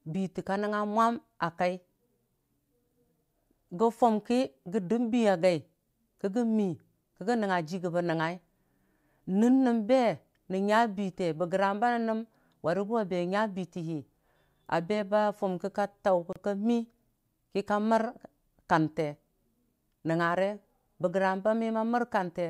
biite ka nənga mwom a kaigə fum ki gə dəm bii a gai kikən mii, kikən nangnga jii kəbə kə nangnga, nɨn nən be nən nya biite bə gəram ba nɨnnəm warigʊ a be nya biitini, a beba fum kika tau kəka mii kika mər kante nəngngare, bə gəramba miyim a mər kante